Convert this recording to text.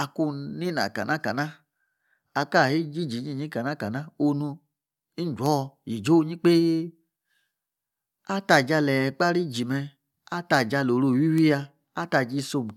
akunina kana. kana akayi igigi iyinyin kana. kana onu injwor yegi onyi kpei Ata je ali Ekpaari igime a ta je aloru iwiwi ya. ataje isom